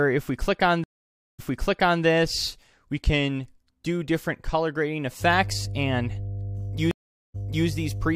if we click on this, we can do different color grading effects and use these